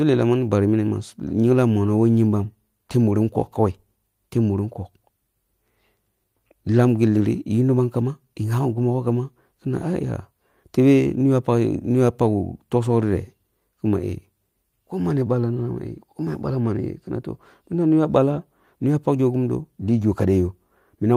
lelah mio ni bari mini ma, su nginla monoh wo kyambam yeb mure nkog kawai tebmure nkog. Lam gilli ri iyuniba kamba eh ghgabam gimi mogho kamba ki na aiya tebe niyo ah niyo ah pak taksok ri reh? Kuma eh. Ko man ah balla nama eh ko man ah ballah na ma eh kina toh, ko man ya balleh niyo pakji gimdo lijo kade yoh minam